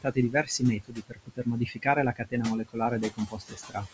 diversi metodi per poter modificare la catena molecolare dei composti estratti.